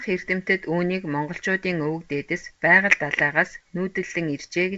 эрдэмтэд үүнийг монголчуудын өвөг дээдэс Байгал далайгаас нүүдэллэн иржээ